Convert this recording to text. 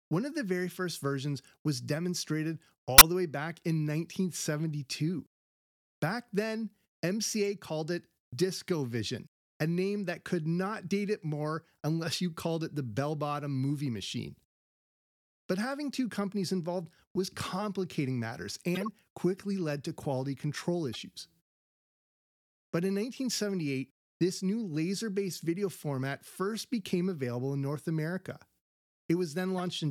One of the very first versions was demonstrated all the way back in 1972. Back then, MCA called it DiscoVision, a name that could not date it more unless you called it the bell bottom movie machine. But having two companies involved was complicating matters and quickly led to quality control issues. But in 1978, this new laser based video format first became available in North America. It was then launched in